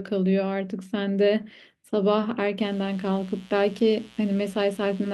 kalıyor. Artık sen de Sabah erkenden kalkıp belki hani mesai saatinden erken